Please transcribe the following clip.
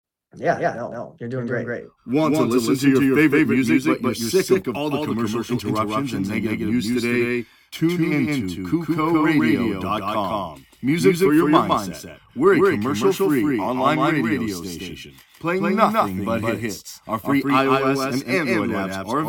yeah, no, you're doing great. Want to listen to your favorite music, but you're sick of all the commercial interruptions and negative news today? Tune in to KukoRadio.com. Music for your mindset. We're a commercial free online radio station playing nothing but hits. Our free iOS and Android apps are